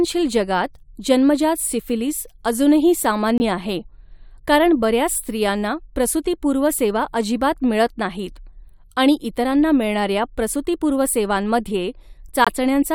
जगात जन्मजात सिफिलिस अजूनही सामान्य आहे, कारण बऱ्याच स्त्रियांना प्रसूतीपूर्व सेवा अजिबात मिळत नाहीत, आणि इतरांना मिळणाऱ्या प्रसूतीपूर्व सेवांमध्ये चाचण्यांचा